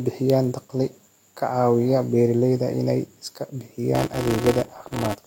bixiyaan dakhli ka caawiya beeralayda inay iska bixiyaan adeegyada caafimaadka.